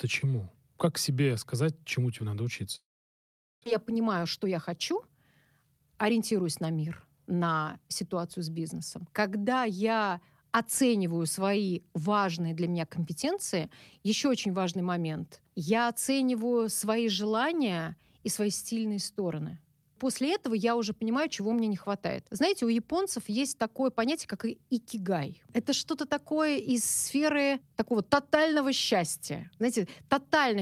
чему? как себе сказать, чему тебе надо учиться? я понимаю, что я хочу, ориентируюсь на мир, на ситуацию с бизнесом. Когда я оцениваю свои важные для меня компетенции, еще очень важный момент. Я оцениваю свои желания и свои стильные стороны. После этого я уже понимаю, чего мне не хватает. Знаете, у японцев есть такое понятие, как икигай. Это что-то такое из сферы такого тотального счастья. Знаете, тотально